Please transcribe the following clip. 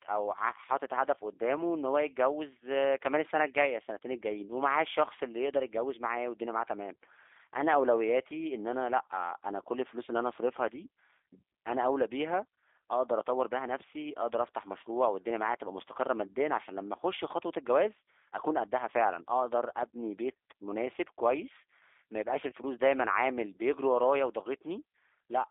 او ع- حاطط هدف قدامه ان هو يتجوز آه، كمان السنه الجايه السنتين الجايين ومعاه الشخص اللي يقدر يتجوز معاه والدنيا معاه تمام انا اولوياتي ان انا لا انا كل الفلوس اللي انا اصرفها دي انا اولى بيها اقدر اطور بيها نفسي اقدر افتح مشروع والدنيا معايا تبقى مستقره ماديا عشان لما اخش خطوه الجواز اكون قدها فعلا اقدر ابني بيت مناسب كويس ما يبقاش الفلوس دايما عامل بيجري ورايا وضاغطني لا